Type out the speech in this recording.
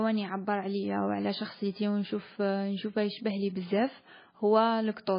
يعبّر عليا و على شخصيتي و نشوف نشوفه يشبهلي بزاف، هو القطوطا.